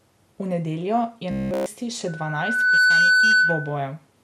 V nedeljo je na vrsti še dvanajst posamičnih dvobojev.